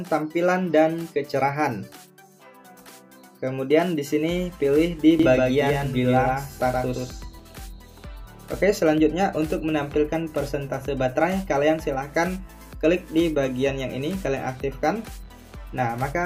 tampilan dan kecerahan. Kemudian di sini pilih di bagian bilah status. Oke, selanjutnya untuk menampilkan persentase baterai, kalian silahkan klik di bagian yang ini, kalian aktifkan. Nah, maka